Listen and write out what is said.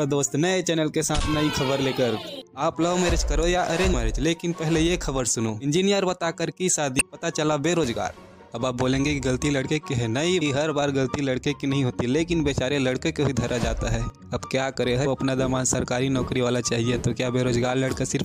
दोस्त नए चैनल के साथ नई खबर लेकर आप लव मैरिज करो या अरेंज मैरिज लेकिन पहले ये खबर सुनो इंजीनियर बताकर की शादी पता चला बेरोजगार अब आप बोलेंगे कि गलती लड़के की है नहीं भाई हर बार गलती लड़के की नहीं होती लेकिन बेचारे लड़के को ही धरा जाता है अब क्या करें हर को अपना दामाद सरकारी नौकरी वाला चाहिए तो क्या बेरोजगार लड़का सिर्फ